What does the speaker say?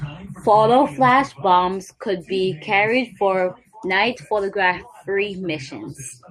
Photo-flash bombs could be carried for night photography missions.